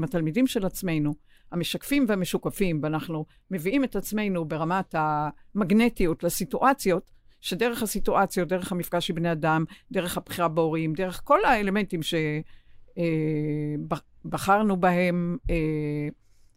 התלמידים של עצמנו, המשקפים והמשוקפים, ואנחנו מביאים את עצמנו ברמת המגנטיות לסיטואציות, שדרך הסיטואציות, דרך המפגש עם בני אדם, דרך הבחירה בהורים, דרך כל האלמנטים ש... אה, בחרנו בהם אה,